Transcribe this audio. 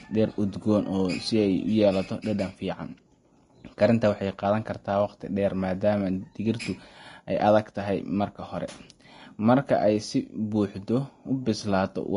dhir udgoon si ay u yeelato dhadhan fiican. Karinta waxay qaadan kartaa waqti dheer maadaama digirtu ay adag tahay marka hore. Marka ay si buuxda u bislaato,